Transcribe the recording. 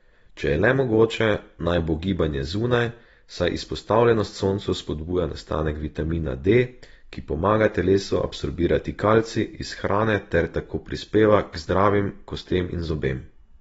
Če je le mogoče, naj bo gibanje zunaj, saj izpostavljenost soncu spodbuja nastanek vitamina D, ki pomaga telesu absorbirati kalcij iz hrane ter tako prispeva k zdravim kostem in zobem.